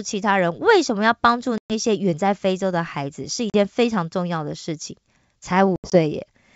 其他人为什么要帮助些远在非洲的孩子是一件非常重要的事情。才五岁耶，